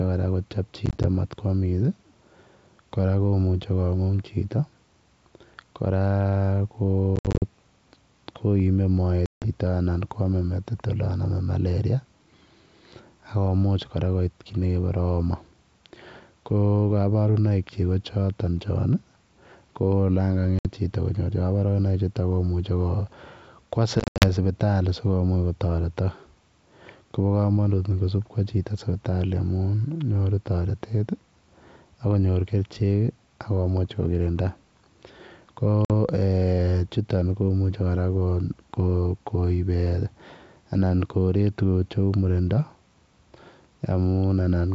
kochap chitoo mat koyamis kora komuchei konguung chitoo kora koime moet anan koyaam metit olaan kanam malaria akomuuch koit kora koit kiit nekebare homa ko kabarunaik kyiik ko chutoon choon ko olaan kangeet chitoo konyoor kabarunaik che uu chutoon komuchei chitoo kobwaa sipitali sikomuuch kotaretaak kobaa kamanut NGO sup kobwaa chitoo sipitali amuun nyoruu taretet ii akenyoor kercheek ii akomuuch ko kirindaa ko eeh chutoon komuchei kora koib anan koree tuguk che uu murindaa amuun anan